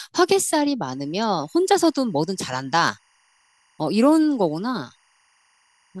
화개살이 많으면 혼자서든 뭐든 잘한다. 어, 이런 거구나. 아,